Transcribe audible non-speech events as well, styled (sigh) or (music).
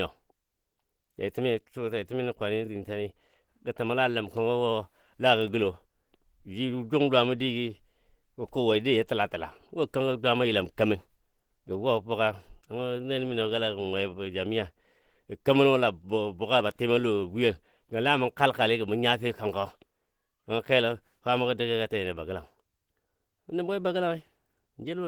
tetəmi a suwa tətə mi nəkwanni gə təma la ləm kənkɔni la gɔ gəlɔ jɔ jung dwamɔ digi kɔ jə wou ji təlatəla kənko dwama a yəlam kemən (unintelligible) nəngɔ nenəmi nɔgala gə we jamiya gə kemən wo la bo buga ba tim a lɔ bweyel gə la mu kal kaligɔ mu nyafe kənkɔ nəngɔ kelɔ kwamagɔ gɔ dəgi gɔ teni a bagəlang wuni bwe bagəlanyi mə jal wo